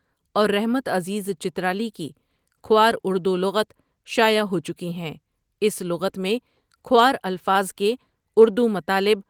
اور رحمت عزیز چترالی کی کھوار اردو لغت شایع ہوچکی ہیں اس لغت میں کھوار الفاظ کے اردو مطالب